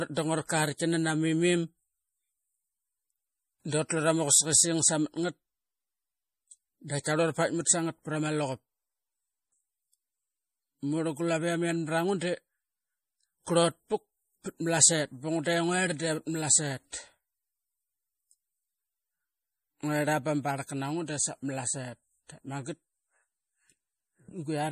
uratdang ura kartkina nama mimim doratlu rama qusaqisang samat ngat d qataqarl ura paitmat sangat prama luqup. Murl gu laviam i an marangua de qurlot puk pat ma. Malasaet ba ngua de nguerl devat ma Malasaet. Nguerl a ba ma barlka nangua de savat ma Malasaet dep mangat, guari